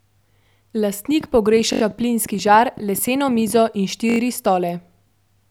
Lastnik pogreša plinski žar, leseno mizo in štiri stole.